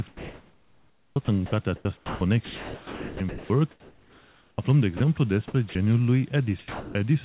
ieftin. Tot în cartea aceasta Connections de James Burke, aflăm de exemplu despre geniul lui Edison. Edison